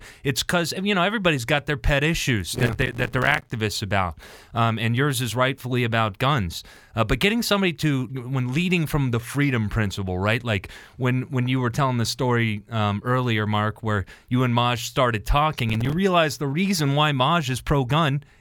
It's because you know everybody's got their pet issues yeah. that they, that they're activists about, um, and yours is rightfully about guns. Uh, but getting somebody to when leading from the freedom principle, right? Like when when you were telling the story um, earlier, Marc, where you and Maj started talking, and you realized the reason why Maj is pro-gun